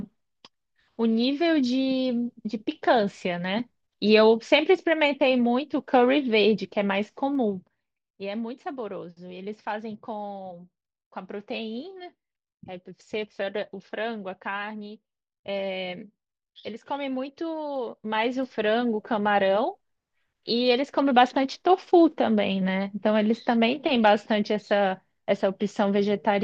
o nível de, de picância, né? E eu sempre experimentei muito curry verde, que é mais comum, e é muito saboroso. E eles fazem com, com a proteína, aí deve ser fra- o frango, a carne. Eles comem muito mais o frango, o camarão, e eles comem bastante tofu também, né? Então eles também têm bastante essa, essa opção vegetariana.